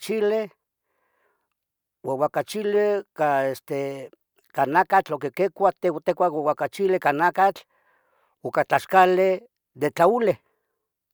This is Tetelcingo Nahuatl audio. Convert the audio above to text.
guaguacachileh, guaguacachile ca este ca nacatl, o que quicuah, tehua ticua guaguacachile ca nacatl, uca tlaxcali, de tlauleh.